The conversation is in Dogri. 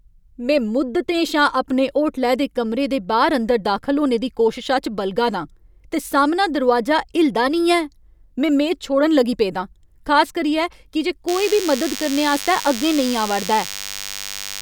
में मुद्दतें शा अपने होटलै दे कमरे दे बाह्‌र अंदर दाखल होने दी कोशशा च बलगा ना आं, ते सामना दरोआजा हिलदा नेईं ऐ! में मेद छोड़न लगी पेदा आं, खास करियै की जे कोई बी मदद करने आस्तै अग्गें नेईं आवा'रदा ऐ।